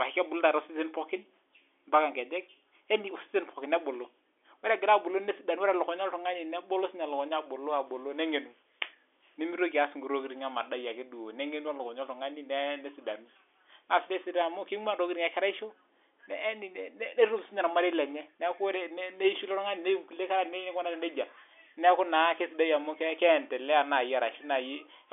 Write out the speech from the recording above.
osesen pooki mpaka nkejek. yaani kebulu pooki wueji. Ore egira abulu nebulu siinye elukunya oltungani abolo nengenu nemeitoli aas nkuti tokitin emodai ake duo. Nebulu elukunya oltungani nesidanu. Naa sidai taa amuu kenguaa intokitin ekeraisho netum siininye ormarei lenye. Neisho ilo tungani Netum inkera niaku naa keisidai naa amu keendelea naaji